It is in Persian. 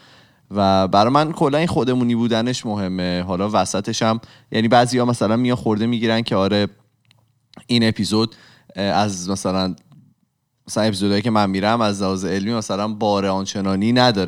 و برای من کلا این خودمونی بودنش مهمه حالا وسطش هم یعنی بعضی ها مثلا میان خورده میگیرن که آره این اپیزود از مثلا مثلا اپیزودهایی که من میرم از لحاظ علمی مثلا بار آنچنانی نداره